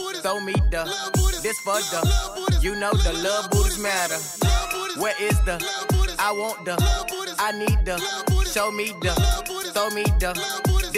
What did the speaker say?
booties. Throw me the. Love booties. This for the. Love booties. You know the love booties matter. Where is the? Love booties. I want the, I need the, show me the, throw me the,